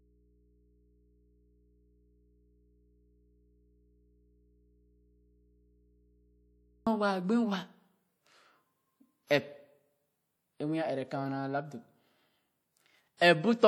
waa gbi wa ɛp e ̄